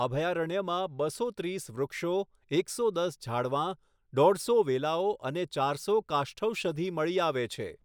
અભયારણ્યમાં બસો ત્રીસ વૃક્ષો, એકસો દસ ઝાડવાં, દોઢસો વેલાઓ અને ચારસો કાષ્ઠૌષધિ મળી આવે છે.